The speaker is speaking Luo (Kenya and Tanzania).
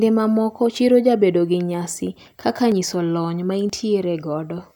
mamoko chiro jabedo gi nyasi kaka nyiso lony maintiere godo.